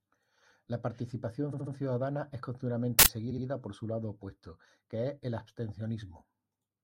La participación ciudadana es continuamente seguida por su lado opuesto, que es el abstencionismo.